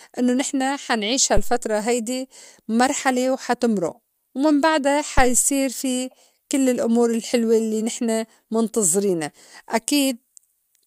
إنّو نحن حنعيش هالفترة هيدي مرحلة وحتمرُء، ومن بعدا حا يصير في كل الأمور الحلوة الّي نحن منتظرينا. أكيد